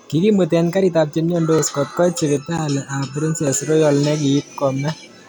Kikimuten karit ab chemiandos kotkoit sipitalit ab Princess Royal nekiit kome.